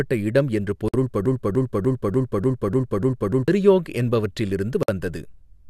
இடம் என்று பொருள்படும் மிர் யோக் என்பவற்றில் இருந்து வந்தது.